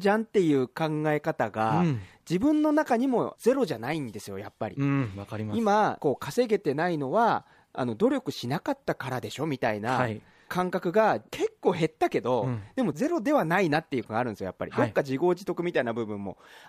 じゃんっていう考え方が、自分の中にもゼロじゃないんですよやっぱり。うん、かります今こう稼げてないのはあの努力しなかったからでしょみたいな感覚が結構減ったけど、はいでもゼロではないなってい覚があるんですよやっぱり、はい、どっか自業自得みたいな部分も